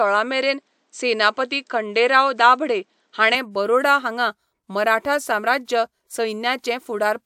सोळा मेरेन सेनापती खंडेराव दाभडे हाणें बरोडा हांगा मराठा साम्राज्य सैन्याचें फुडारपण